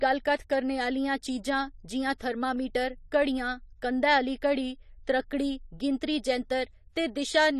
गल्ल कत्थ करने आह्‌‌‌लियां चीजां जि'यां थरमामीटर, घड़ियां, कंधै आह्‌ली घड़ी, त्रक्कड़ी, गिनतरी जैंतर ते दिशा